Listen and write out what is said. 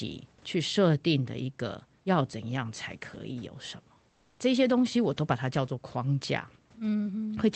己去设定的一个要怎样才可以有什么这些东西，我都把它叫做框架。嗯嗯，会